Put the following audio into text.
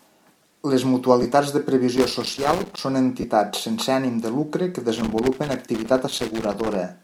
Les mutualitats de previsió social són entitats sense ànim de lucre que desenvolupen activitat asseguradora.